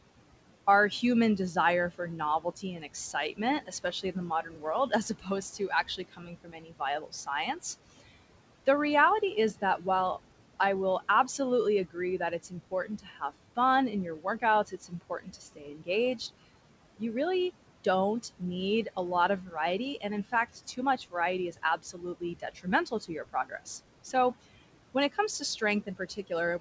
our human desire for novelty and excitement, especially in the modern world, as opposed to actually coming from any viable science. The reality is that while I will absolutely agree that it's important to have fun in your workouts, it's important to stay engaged. You really don't need a lot of variety, and in fact, too much variety is absolutely detrimental to your progress. So, when it comes to strength in particular, which is